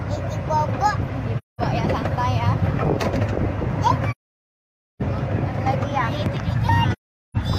bobo ya santai ya lagi ya ada